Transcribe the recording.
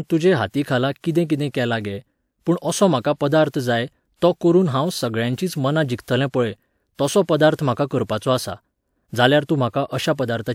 तुजे हातीखाला कितें कितें केलां गे, पूण असो म्हाका पदार्थ जाय, तो करून हांव सगळ्यांचीच मनां जिखतलें पळय, तसो पदार्थ म्हाका करपाचो आसा. जाल्यार तूं म्हाका अश्या पदार्थाची